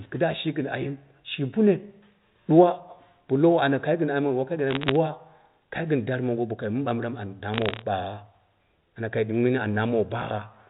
kid shi gɨn ayim shi bunen, ɗuwo bo lowo, ana kai gɨn ayim kai gɨn, ana wa kai gɨn ayim ma. Kai gɨn darma mongo bo kai mɨ ɓambiran an namowu baagha, ana kai minmi an namowo ɓaagha